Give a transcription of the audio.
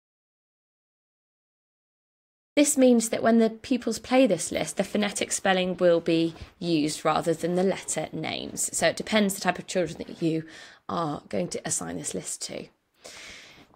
This means that when the pupils play this list, the phonetic spelling will be used rather than the letter names. So it depends the type of children that you are going to assign this list to.